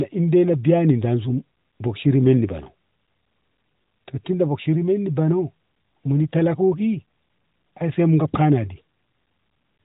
na inde biya ni don sum bak shiri man ni bano tinda bak shiri manni bano muni talakoki ai sai mu gab kanadi